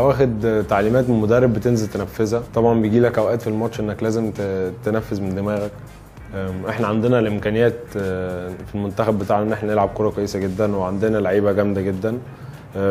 واخد تعليمات من مدرب بتنزل تنفذها طبعا بيجي لك اوقات في الماتش انك لازم تنفذ من دماغك احنا عندنا الامكانيات آه، في المنتخب بتاعنا ان احنا نلعب كره كويسه جدا وعندنا لعيبه جامده جدا